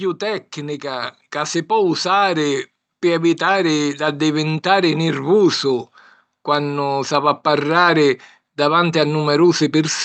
tècnica ca si po usari pi evitari d'addivintari nirvusu quannu s'havi a parrari davanti a numerusi